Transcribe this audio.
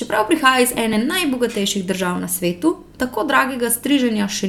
Čeprav prihaja iz ene najbogatejših držav na svetu, tako dragega striženja še